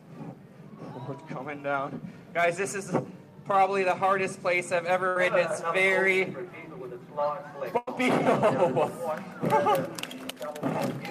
It's coming down. Guys, this is probably the hardest place I've ever ridden. It's very bumpy. all